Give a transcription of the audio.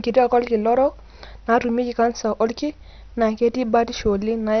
nkituak olkira orok naatumieki kansa oolki naa ketii batiho oleng'